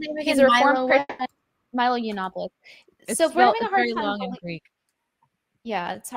He's a reformed Milo Christian. Milo Yiannopoulos. So if we're having a hard time, long in Greek. yeah, it's